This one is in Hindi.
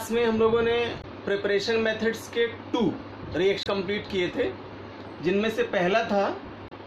में हम लोगों ने प्रिपरेशन मेथड्स के टू रिएक्शंस कंप्लीट किए थे जिनमें से पहला था